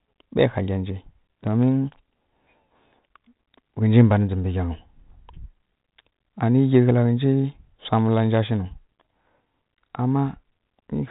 ɓe haglanji domin ghǝnji mbanǝ dzimbǝ ghangyu ani ghi kǝla ghǝnji ama wsa mǝlanja shi nu ama mi